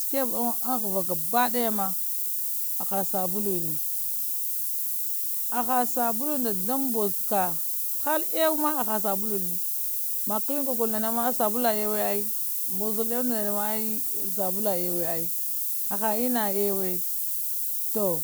shakebe aŋ ghəwah gabaɗaya ma haha sabulunin haha sabulu nda mbozaka han ewe ma haha sabulini maklin kage lo nama sabulua har ewyima haha sabulini macklin kago lo nama sabulua har eweyima haha sabulini macklin kagolowoma sabuluwa ewe ai haha inna swe toh,